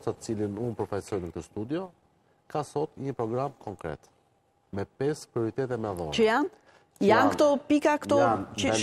forcët cilin unë përfajsoj në këtë studio, ka sot një program konkret, me 5 prioritete me adhore. Që janë? Janë këto pika këto që